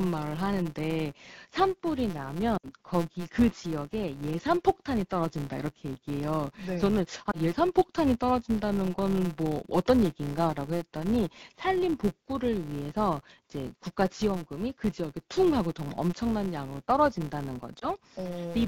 말을 하는데 산불이 나면 거기 그 지역에 예산 폭탄이 떨어진다 이렇게 얘기해요. 네. 저는 아 예산 폭탄이 떨어진다는 거는 뭐 어떤 얘기인가라고 했더니 산림 복구를 위해서 이제 국가 지원금이 그 지역에 퉁 하고 더 엄청난 양으로 떨어진다는 거죠. 근데 이